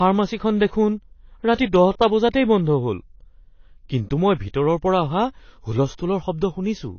ফাৰ্মাচীখন দেখোন ৰাতি ১০টা বজাতেই বন্ধ হ'ল, কিন্তু মই ভিতৰৰ পৰা অহা হুলস্থূলৰ শব্দ শুনিছোঁ।